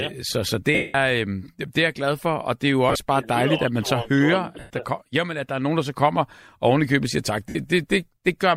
ja. så, så det, er, øh, det er jeg glad for, og det er jo også bare dejligt, at man så hører, der, kom, jamen, at der er nogen, der så kommer og købet siger tak. Det, det, det, det gør